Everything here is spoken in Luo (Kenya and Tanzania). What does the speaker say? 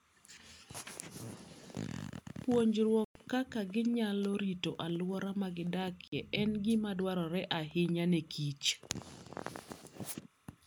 Puonjruok kaka ginyalo rito alwora ma gidakie en gima dwarore ahinya ne kich